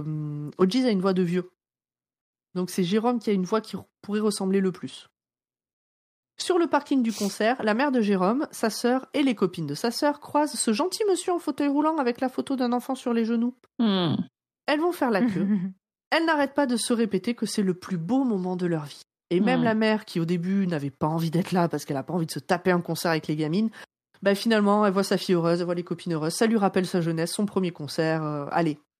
a une voix de vieux. Donc c'est Jérôme qui a une voix qui pourrait ressembler le plus. Sur le parking du concert, la mère de Jérôme, sa sœur et les copines de sa sœur croisent ce gentil monsieur en fauteuil roulant avec la photo d'un enfant sur les genoux. Hmm. Elles vont faire la queue. Elle n'arrête pas de se répéter que c'est le plus beau moment de leur vie. Et même la mère, qui au début n'avait pas envie d'être là parce qu'elle n'a pas envie de se taper un concert avec les gamines, bah finalement, elle voit sa fille heureuse, elle voit les copines heureuses, ça lui rappelle sa jeunesse, son premier concert. Euh, allez,